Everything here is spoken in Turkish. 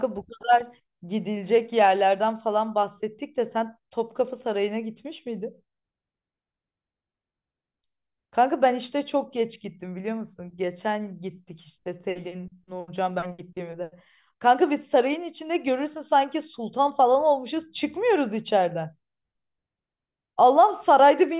bu kadar gidilecek yerlerden falan bahsettik de sen Topkapı Sarayı'na gitmiş miydin? Kanka ben işte çok geç gittim biliyor musun? Geçen gittik işte Selin, Nurcan ben gittiğimizde. Kanka biz sarayın içinde görürsün sanki sultan falan olmuşuz. Çıkmıyoruz içeriden. Allah'ım sarayda bir